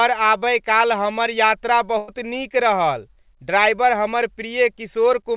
आबय काल हमर यात्रा बहुत नीक रहल। ड्राइवर हमर प्रिय किशोर